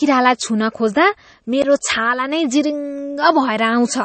किरालाई छुन खोज्दा मेरो छाला नै जिरिङ्ग भएर आउँछ।